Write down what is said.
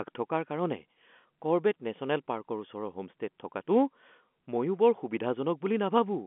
থকাৰ কাৰণে Corbett National পাৰ্কৰ ওচৰৰ হোমষ্টে'ত থকাটো ময়ো বৰ সুবিধাজনক বুলি নাভাবোঁ।